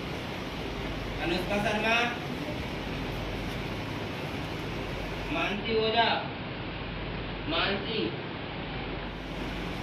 Anushka Sharma Mansi Ojha Mansi